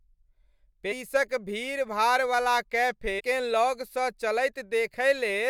पेरिसक भीड़भाड़वला कैफे केँ लगसँ चलैत देखयलेल